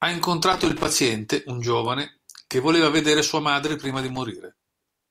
Ha incontrato il paziente, un giovane, che voleva vedere sua madre prima di morire.